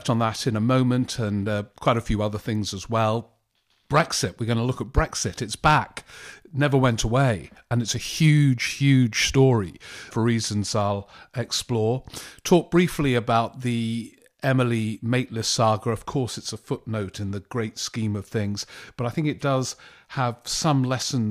on that in a moment and uh, quite a few other things as well. Brexit, we're going to look at Brexit. It's back never went away. And it's a huge, huge story for reasons I'll explore. Talk briefly about the Emily Maitlis saga. Of course, it's a footnote in the great scheme of things, but I think it does have some lessons